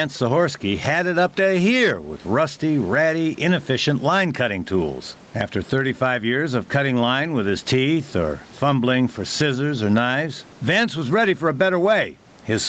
Sahorsky had it up to here with rusty, ratty, inefficient line cutting tools. After 35 years of cutting line with his teeth or fumbling for scissors or knives, Vance was ready for a better way. His